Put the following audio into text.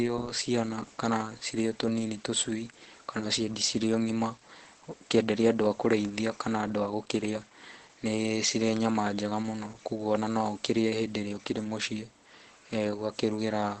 o ciana kana cirĩ o tũnini tũcui, kana ũciendie cirĩ ng'ima ukĩenderie andũ a kũrĩithia kana andũ a gũkĩrĩa. Ni cirĩ nyama njega mũno, koguo ona na ũkĩrĩe hĩndĩ ĩrĩa ũkĩrĩ muciĩ. Ugakĩrugĩra